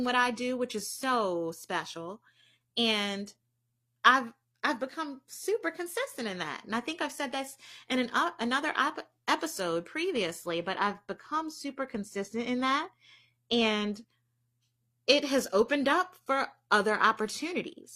what I do, which is so special. And I've I've become super consistent in that. And I think I've said this in an, uh, another op- episode previously, but I've become super consistent in that. And it has opened up for other opportunities.